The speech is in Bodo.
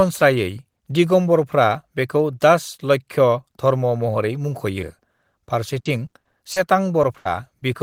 """सरासनस्रायै, दिगंबरफ्रा बिखौ दास लक्ष्य धर्म महरै मुंख'यो फारसेथिं श्वेतांबरफ्रा बिखौ